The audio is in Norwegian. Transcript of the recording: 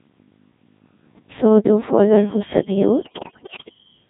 - Så du følger Huseby ut?